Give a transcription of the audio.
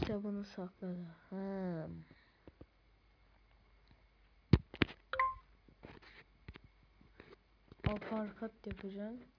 kitabını sakladı. Ha. Aparkat yapacağım